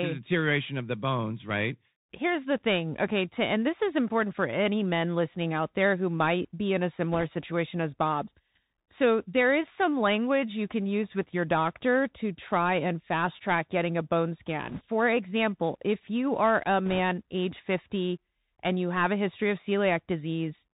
the deterioration of the bones, right? here's the thing okay to, and this is important for any men listening out there who might be in a similar situation as bob's so there is some language you can use with your doctor to try and fast track getting a bone scan for example if you are a man age 50 and you have a history of celiac disease